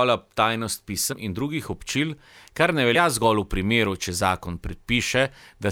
tajnost pisem in drugih občil, kar ne velja zgolj v primeru, če zakon predpiše, da